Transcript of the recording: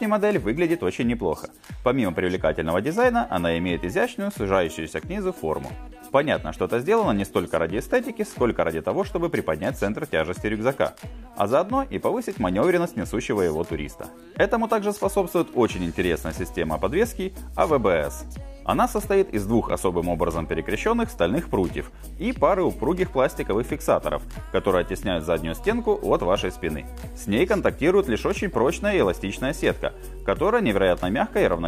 модель выглядит очень неплохо. Помимо привлекательного дизайна, она имеет изящную, сужающуюся к низу форму. Понятно, что это сделано не столько ради эстетики, сколько ради того, чтобы приподнять центр тяжести рюкзака, а заодно и повысить маневренность несущего его туриста. Этому также способствует очень интересная система подвески АВБС. Она состоит из двух особым образом перекрещенных стальных прутьев и пары упругих пластиковых фиксаторов, которые оттесняют заднюю стенку от вашей спины. С ней контактирует лишь очень прочная и эластичная сетка, которая невероятно мягко и